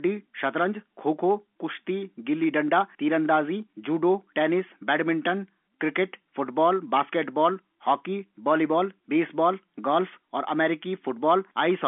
शतरंज, खो -खो, कुश्ती, गिल्ली डंडा, तिरंदाजी, judo, tennis, badminton, cricket, football, basketball, hockey, volleyball, baseball, golf अमेरिकी football, और आइस